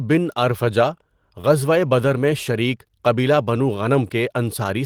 بن عرفجہ غزوۂ بدر میں شریک قبیلہ بنو غَنَم کے انصاری